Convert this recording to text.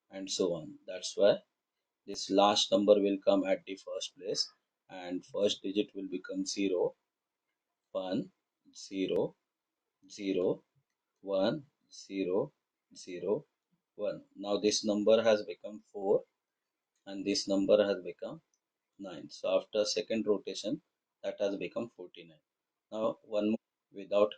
and so on that's why this last number will come at the first place and first digit will become 0 1 0 0 1 0 0 1 now this number has become 4 and this number has become 9 so after second rotation that has become 49 now one without